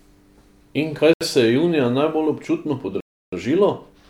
In kaj se je junija najbolj občutno podražilo?